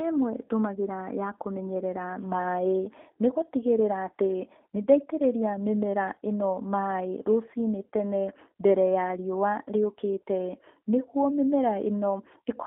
ĩmwe ndũmagĩra ya kũmenyerera maĩ nĩ gũtigĩrĩra atĩ nĩ ndaitĩrĩria mĩmera ĩno maĩ rũcinĩ tene mbere ya riũa rĩũkĩte nĩguo mĩmera ĩno